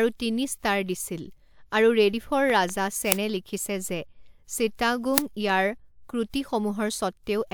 আৰু তিনি ষ্টাৰ দিছিল আৰু ৰেডিফৰ ৰাজা সেনে লিখিছে যে চিট্টাগোং ইয়াৰ ক্ৰটিসমূহৰ সত্ত্বেও